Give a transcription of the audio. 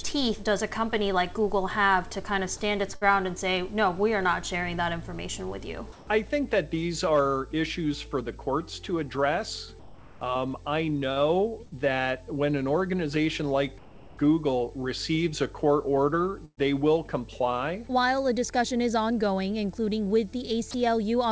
teeth does a company like Google have to kind of stand its ground and say, no, we are not sharing that information with you? I think that these are issues for the courts to address. Um, I know that when an organization like Google receives a court order, they will comply. While a discussion is ongoing, including with the ACLU, on